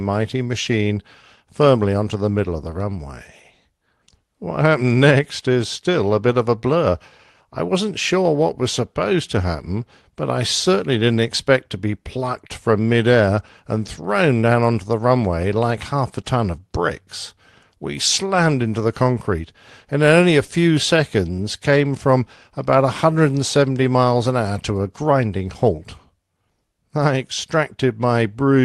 mighty machine firmly onto the middle of the runway. What happened next is still a bit of a blur, I wasn't sure what was supposed to happen, but I certainly didn't expect to be plucked from midair and thrown down onto the runway like half a ton of bricks. We slammed into the concrete, and in only a few seconds came from about 170 miles an hour to a grinding halt. I extracted my bruised